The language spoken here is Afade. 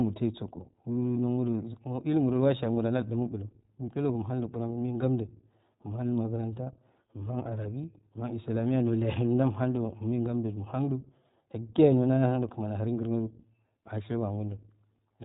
ilumutai soko wuri nummogo ilumn jo wasi jeja jaijimu bulum umhan inquran umaiganju umhan magran ta umhan magranta umuan arebi umuan islamiyya niroyayi ru ummehin gamju muhamju yakiyaye no jananju kmani ahamo grnoo- ashego agunjo